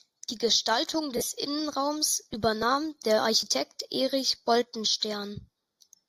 Die Gestaltung des Innenraums übernahm der Architekt Erich Boltenstern.